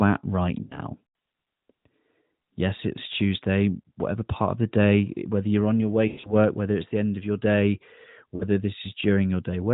at right now? Yes, it's Tuesday, whatever part of the day, whether you're on your way to work, whether it's the end of your day, whether this is during your day,